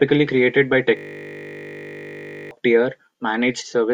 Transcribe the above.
typically created by technical top tier managed service